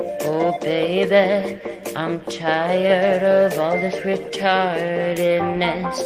baby. I'm tired of all this retardedness.